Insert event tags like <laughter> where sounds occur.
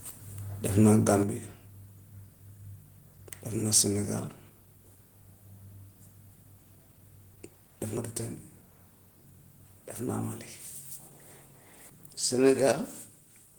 def naa gambie, def naa sénégal, def mauritanie, def naa mali. <noise> Sénégal